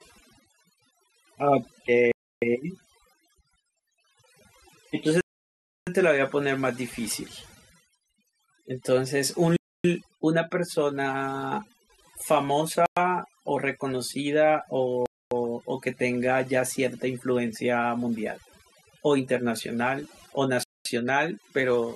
Ok. Entonces te la voy a poner más difícil. Entonces, un, una persona famosa o reconocida o, o que tenga ya cierta influencia mundial o internacional o nacional, pero